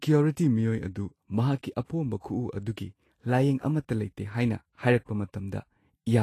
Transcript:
security ꯃꯤꯑꯣꯏ ꯑꯗꯨ ꯃꯍꯥꯛꯀꯤ ꯑꯄꯣꯝꯕ ꯈꯨ ꯑꯗꯨꯒꯤ ꯂꯥꯌꯦꯡ ꯑꯃꯠꯇ ꯂꯩꯇꯦ ꯍꯥꯏꯅ ꯍꯥꯏꯔꯛꯄ ꯃꯇꯝꯗ